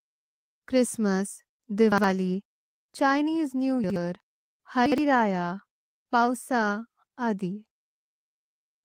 क्रिसमस, Diwali, Chinese new year, Hari. Raya Puasa आदि